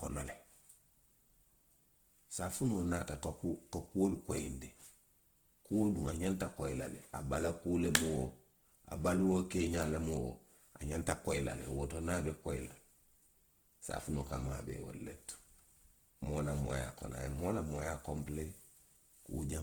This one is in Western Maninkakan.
kono le. Saafinoo naata ka, ka kuolu koyindi, kuolu duŋ, a ňanta koyi la le, a bala kuu le to woo. a baluo keeňaa lemu woo, a ňanta koyi la le. Woto niŋ a be koyi la, saafinoo ka maabee wolu le to. Moo la mooyaa kono, moo la mooyaa konpilee kuu